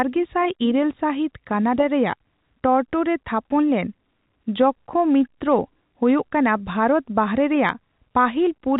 ᱵᱟᱨᱜᱮᱥᱟᱭ ᱤᱨᱟᱹᱞ ᱥᱟᱹᱦᱤᱛ ᱠᱟᱱᱟᱰᱟ ᱨᱮᱭᱟᱜ ᱴᱚᱨᱚᱴᱳ ᱨᱮ ᱛᱷᱟᱯᱚᱱᱞᱮᱱ ᱡᱚᱠᱠᱷᱚᱢᱤᱛᱛᱨᱚ ᱦᱳᱭᱳᱜ ᱠᱟᱱᱟ ᱵᱷᱟᱨᱚᱛ ᱵᱟᱦᱨᱮ ᱨᱮᱭᱟᱜ ᱯᱟᱹᱦᱤᱞ ᱯᱩᱨᱟᱣ